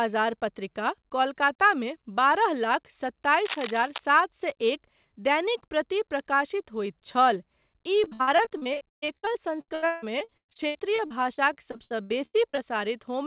बाजार पत्रिका कोलकातामे बारह लाख सत्ताईस हजार सात सए एक दैनिक प्रति प्रकाशित होइत छल, ई भारतमे एकल संस्करणमे क्षेत्रीय भाषाक सबसँ बेसी प्रसारित होमय